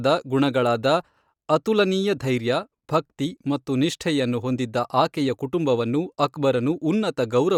ಗುಣಗಳಾದ ಅತುಲನೀಯ ಧೈರ್ಯ, ಭಕ್ತಿ ಮತ್ತು ನಿಷ್ಠೆಯನ್ನು ಹೊಂದಿದ್ದ ಆಕೆಯ ಕುಟುಂಬವನ್ನು ಅಕ್ಬರನು ಉನ್ನತ